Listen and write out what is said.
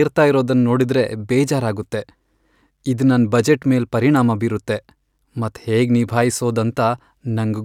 ಏರ್ತಾ ಇರೋದನ್ ನೋಡುದ್ರೆ ಬೇಜಾರಾಗುತ್ತೆ. ಇದ್ ನನ್ ಬಜೆಟ್ ಮೇಲ್ ಪರಿಣಾಮ ಬೀರುತ್ತೆ, ಮತ್ ಹೇಗ್ ನಿಭಾಯಿಸೋದ್ ಅಂತ ನಂಗ್